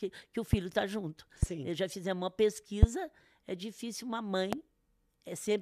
que, que o filho está junto. Sim. Já fizemos uma pesquisa, é difícil uma mãe, é sempre